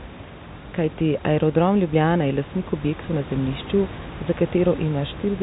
Kajti Aerodrom Ljubljana je lastnik objektov na zemljišču, za katero ima